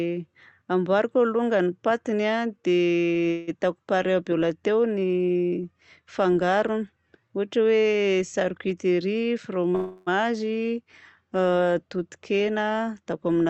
amboariko alongany ny patiny a. Dia ataoko pare aby lahateo ny fangarony ohatra hoe charcuterie, fromazy, toton-kena ataoko